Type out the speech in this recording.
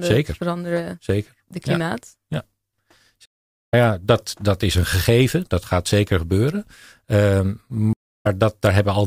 de Zeker. Zeker. de klimaat? Ja. ja, dat, dat is een gegeven. Dat gaat zeker gebeuren. Ehm, maar dat, daar hebben al